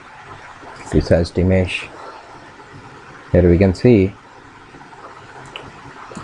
resized image here we can see